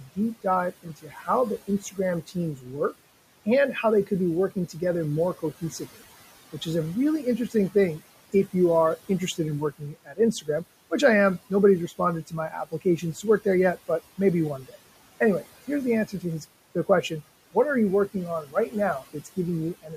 deep dive into how the Instagram teams work and how they could be working together more cohesively, which is a really interesting thing if you are interested in working at Instagram, which I am. Nobody's responded to my applications to work there yet, but maybe one day. Anyway, here's the answer to his the question, what are you working on right now that's giving you